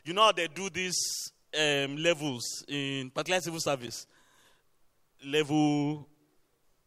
you know how they do these um, levels in particular civil service? Level.